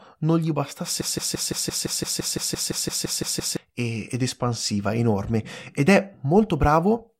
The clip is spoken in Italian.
non gli bastasse ed espansiva, enorme. Ed è molto bravo